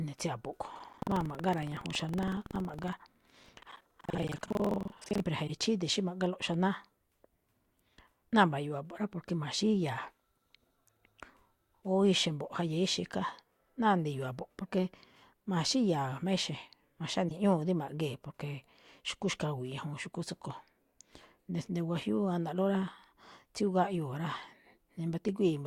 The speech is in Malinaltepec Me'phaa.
ene̱ tsí a̱bo̱ ꞌkho̱. náa ma̱ꞌgára̱ñajun xanáá, ná ma̱ꞌgá, ja̱ya̱ kajngóo siempre ja̱ya̱ chíde̱, xí ma̱ꞌgálo̱ꞌ xanáá. Náa mba̱yo̱o̱ a̱bo̱ꞌ rá, porque ma̱xíya̱a̱, o ixe̱ mbo̱ꞌ, ja̱ya̱ ixe̱ ika náa ndi̱yo̱o̱ a̱bo̱ꞌ, porque ma̱xíya̱a̱ jma̱á exe̱, ma̱xáni̱ꞌñúu̱ dí ma̱ꞌgee̱, porque xu̱kú xkawi̱i̱ꞌ ñajuun xu̱kú tsúꞌkho̱. Desde wajyúú ana̱ꞌlóꞌ rá, tsíyoo gáꞌyoo̱ rá, nimbatíguíi̱